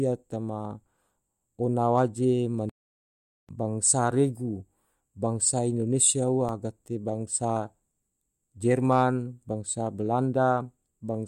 tama ona waje bangsa regu, bangsa indonesia ua gate bangsa jerman, bangsa belanda,